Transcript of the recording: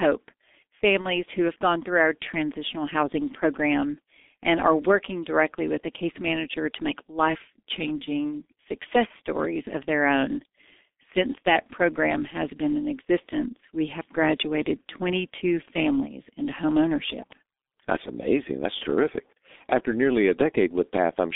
hope families who have gone through our transitional housing program and are working directly with the case manager to make life changing success stories of their own. Since that program has been in existence, we have graduated 22 families into home ownership. That's amazing. That's terrific. After nearly a decade with PATH, I'm